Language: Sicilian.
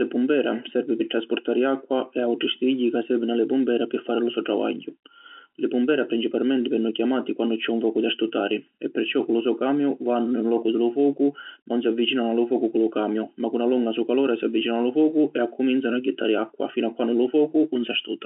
li pumpera servi pi traspurtari acqua e autri stigghi ca servinu a li pumpera pi fari lu so travagghiu. Li pumpera principalmenti vennu chiamati quannu c’è un focu di astutari e perciò cu lu so camiu vannu ni lu locu di lu focu ma ‘un si avvicinanu a lu focu cu lu camiu, ma cu na longa sucalora si avvicinanu a lu focu e accuminzanu a jittari acqua finu a quannu lu focu ‘un si astuta.